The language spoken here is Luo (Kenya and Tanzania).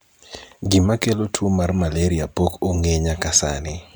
gima kelo tuo mar maleria pok ong'e nyaka sani